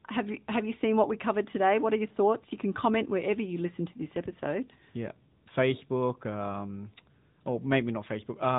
have you have you seen what we covered today? What are your thoughts? You can comment wherever you listen to this episode. Yeah, Facebook, um, or maybe not Facebook. Uh,